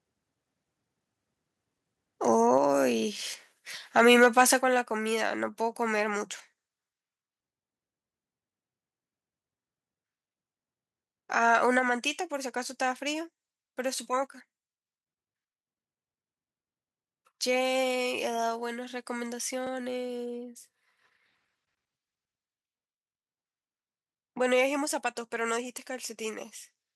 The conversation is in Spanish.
Uy, a mí me pasa con la comida, no puedo comer mucho. Ah, una mantita por si acaso está frío, pero supongo que... Che, he dado buenas recomendaciones. Bueno, ya dijimos zapatos, pero no dijiste calcetines.